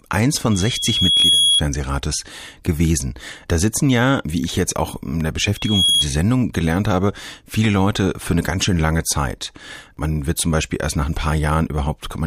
eins von 60 Mitgliedern des Fernsehrates gewesen. Da sitzen ja, wie ich jetzt auch in der Beschäftigung für diese Sendung gelernt habe, viele Leute für eine ganz schön lange Zeit. Man wird zum Beispiel erst nach ein paar Jahren überhaupt, kommt man